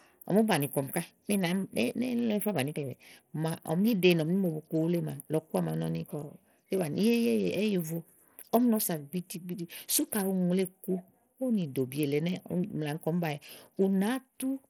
Ɔm ú bàni kɔɔmi ká né nàe mi bàni íkle wèe màa ɔm níɖe ni ɔm nimo bu ku wulé maa lɔ̀ku à ma nɔ ni ké bàni éyi éyi ìí vo ɔm nɔ sà gbidigbidi sú kàyi ùŋle kùu ówò nìɖòbi èle ún mla ni kɔ bae ù nàá tú